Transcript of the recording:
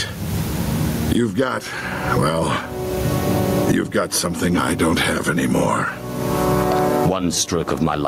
You've got, well, you've got something I don't have anymore. One stroke of my